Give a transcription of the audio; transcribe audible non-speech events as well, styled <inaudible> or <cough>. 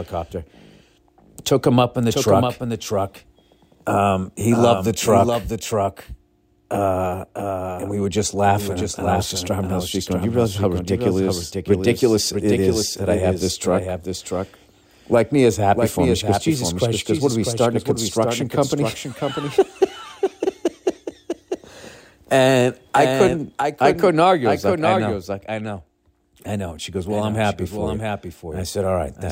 helicopter." Took him up in the truck. Um, he loved the truck, uh, and we were just laughing. And, and I was just driving down the street, going, "Do you realize how ridiculous ridiculous it is that I have this truck?" Like Nia is happy for me. She goes, "Jesus Christ!" She goes, "What are we starting a construction company?" <laughs> and I couldn't I couldn't argue. I was like, I know. I know. And she goes, Well, I'm happy for you. And I